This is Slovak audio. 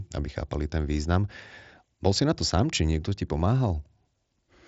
aby chápali ten význam. Bol si na to sám, či niekto ti pomáhal?